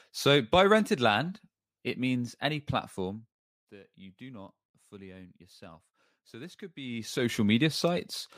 So, by rented land, it means any platform that you do not fully own yourself. So this could be social media sites